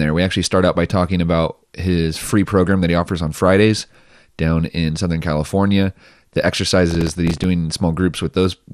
there. We actually start out by talking about his free program that he offers on Fridays down in Southern California, the exercises that he's doing in small groups with those